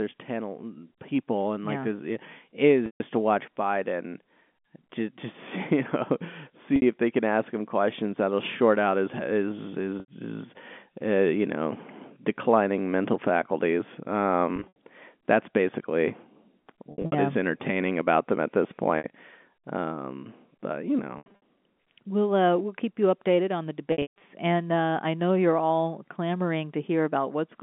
there's ten people and like yeah. is just to watch Biden. Just, just you know, see if they can ask him questions that'll short out his his his, his uh, you know declining mental faculties. Um, that's basically what yeah. is entertaining about them at this point. Um, but you know, we'll uh, we'll keep you updated on the debates, and uh, I know you're all clamoring to hear about what's